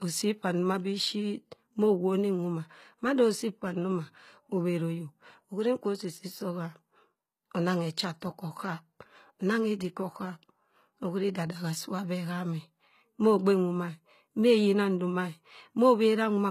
osi ibha njoma bishit, moh owoni nwoma. Mada osi ibha ndoma, obhera oyok ohuri nkwo sisi soham, onanghe ochatok khosap. onengha edik khosap. ohuri idadagha siwa beh ham e. mo ogbe nwoma e, meh eyina ndoma, mo abhera nwoma